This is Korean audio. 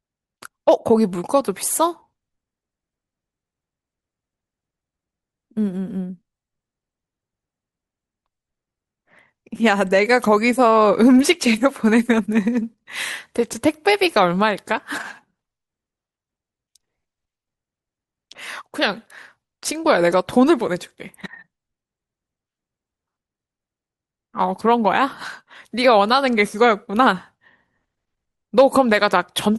어, 거기 물가도 비싸? 응응응. 야, 내가 거기서 음식 재료 보내면은 대체 택배비가 얼마일까? 그냥 친구야, 내가 돈을 보내줄게. 어, 그런 거야? 네가 원하는 게 그거였구나. 너 그럼 내가 나 전투